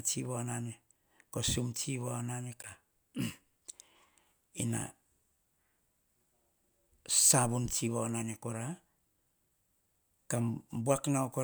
tsivao nane. Ko sum tsivao nane. Kah ena savun tsivao nane nane kora kah buak nau